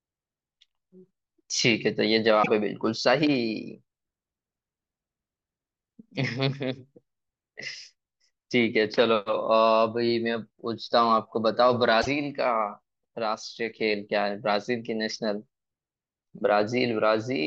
ठीक है तो ये जवाब है बिल्कुल सही ठीक है चलो अभी मैं पूछता हूँ आपको बताओ ब्राजील का राष्ट्रीय खेल क्या है ब्राजील की नेशनल ब्राजील ब्राजील